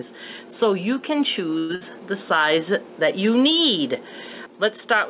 So you can choose the size that you need. Let's start